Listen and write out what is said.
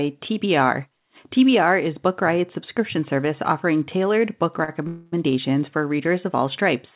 TBR. TBR is Book Riot's subscription service offering tailored book recommendations for readers of all stripes.